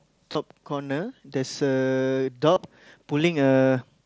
top corner there's a dog pulling a